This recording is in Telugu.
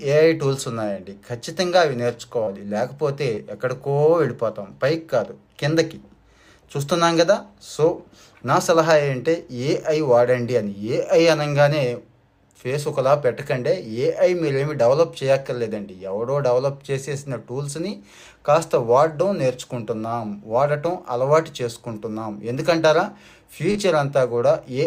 ఏఐ టూల్స్ ఉన్నాయండి ఖచ్చితంగా అవి నేర్చుకోవాలి లేకపోతే ఎక్కడికో వెళ్ళిపోతాం పైకి కాదు కిందకి చూస్తున్నాం కదా సో నా సలహా ఏంటంటే ఏఐ వాడండి అని ఏఐ అనగానే ఫేస్ ఒకలా పెట్టకండి ఏఐ మీరేమి డెవలప్ చేయక్కర్లేదండి ఎవడో డెవలప్ చేసేసిన టూల్స్ని కాస్త వాడడం నేర్చుకుంటున్నాం వాడటం అలవాటు చేసుకుంటున్నాం ఎందుకంటారా ఫ్యూచర్ అంతా కూడా